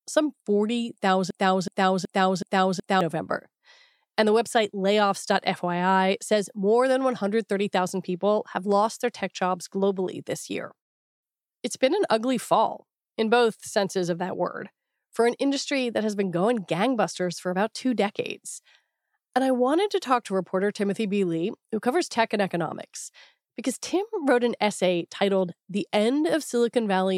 some 40,000 November. And the website layoffs.fyi says more than 130,000 people have lost their tech jobs globally this year. It's been an ugly fall, in both senses of that word, for an industry that has been going gangbusters for about two decades. And I wanted to talk to reporter Timothy B. Lee, who covers tech and economics, because Tim wrote an essay titled The End of Silicon Valley's